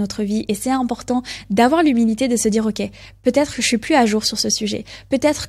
notre vie et c'est important d'avoir l'humilité de se dire, OK, peut-être que je suis plus à jour sur ce sujet, peut-être